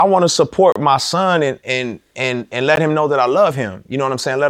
want to support my son and and and and let him know that I love him. You know what I'm saying? Let